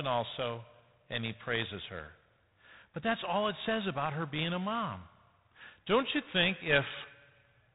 also, and he praises her. But that's all it says about her being a mom. Don't you think if